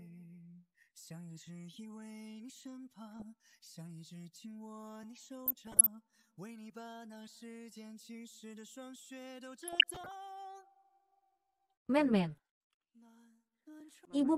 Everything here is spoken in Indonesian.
Men-Men, Ibu